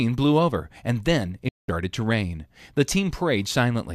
blew over, and then it started to rain. The team prayed silently,